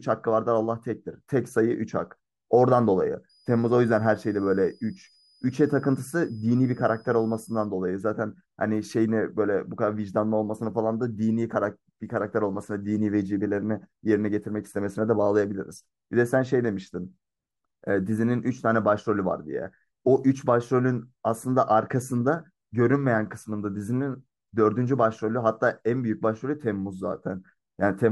hakkı vardır. Allah tektir. Tek sayı üç hak. Oradan dolayı. Temmuz o yüzden her şeyde böyle üç. Üçe takıntısı dini bir karakter olmasından dolayı. Zaten hani şeyini böyle bu kadar vicdanlı olmasını falan da dini karakter bir karakter olmasına, dini vecibelerini yerine getirmek istemesine de bağlayabiliriz. Bir de sen şey demiştin, e, dizinin 3 tane başrolü var diye. O 3 başrolün aslında arkasında görünmeyen kısmında dizinin dördüncü başrolü hatta en büyük başrolü Temmuz zaten. Yani